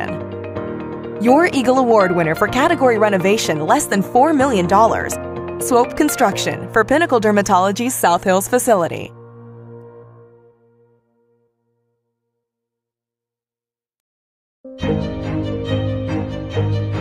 your Eagle Award winner for category renovation less than $4 million, Swope Construction for Pinnacle Dermatology's South Hills facility.